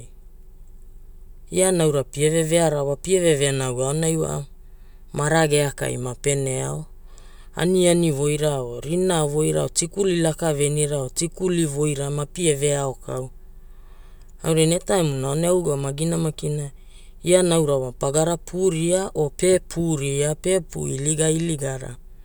pie ve vearawa, pie venau aonai, wa ma ragea kai ma pene ao. Aniani voira o rinaa voira, tikuli laka venira o tikuli voira mapie ve ao kau. Aurai e taimuna aonai au a ugamagina ia naura pagara puu riao pe puuria, pe puu iliga iligara.